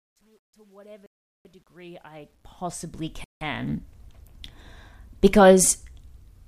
to, to whatever degree I possibly can. Because